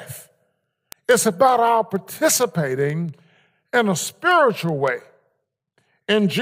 It's about our participating in a spiritual way in